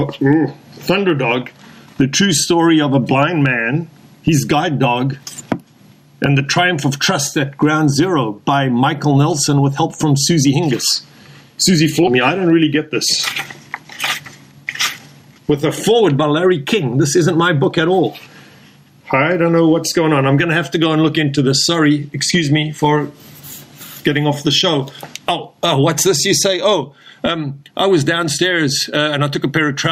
Thunderdog, the true story of a blind man, his guide dog, and the triumph of trust at ground zero by Michael Nelson with help from Susie Hingis. Susie Flory, me, I don't really get this. With a forward by Larry King. This isn't my book at all. I don't know what's going on. I'm going to have to go and look into this. Sorry, excuse me for getting off the show. Oh, oh, what's this you say? Oh, um, I was downstairs uh, and I took a pair of